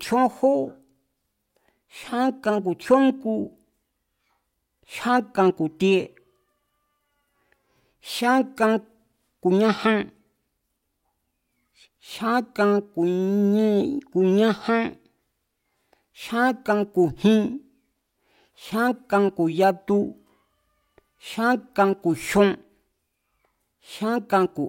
tjíón jó, jyan kan ku̱ tjíójngu, jyán kan ku̱ tie, jyán kan ku̱ ñajan, jy̱a̱n kan ku̱ ñajan, jyán kan ku̱ jin, jya̱n kan ku̱ yatu, jyán kan ku̱ jion, jyán kan ku̱